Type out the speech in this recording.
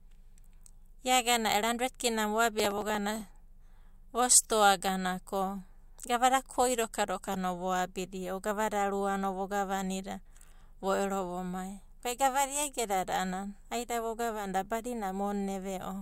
ia agana ero hundred kina na voabia vogana, vo stoa gana ko, gavada koi doka dokano voabidia o gavada ruana vogavanida vo ero vomai. Inoku ai gavada egedada a'ana ai vagavanida badina monina eve'o.